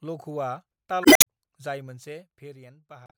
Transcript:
लघूआ जाय मोनसे भेरिएन्ट बाहागो।